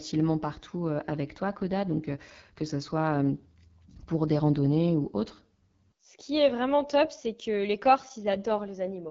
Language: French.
facilement partout euh, avec toi, Koda Donc que ce soit pour des randonnées ou autres ce qui est vraiment top, c'est que les Corses, ils adorent les animaux.